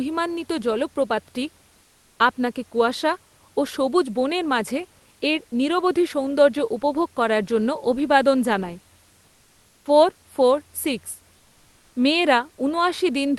মহিমান্বিত জলপ্রপাতটি আপনাকে কুয়াশা ও সবুজ বনের মাঝে এর নিরবধি সৌন্দর্য উপভোগ করার জন্য অভিবাদন জানায়।